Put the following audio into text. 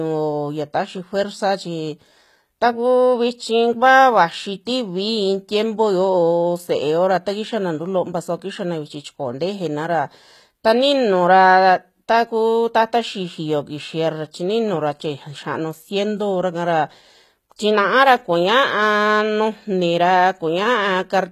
ñuo ya taxi fuerza chi ta kuu vichi kua vaxii tivi i'i tiempo yoo se'eo ra ta kixa nantu lompa suva kixana vichi chi koo tejena ra, taninu ra takuu tata xijiyo kisira chininu ra tie xiaanu ciento kuraka, chianara kuñaa nujuni ra, koñaa